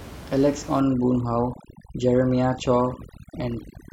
Alex Ong Boon Hau Jeremiah Choy and